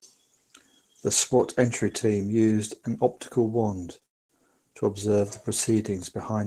The S.W.A.T. entry team used an optical wand to observe the proceedings behind